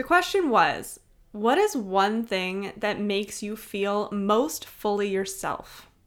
question was What is one thing that makes you feel most fully yourself?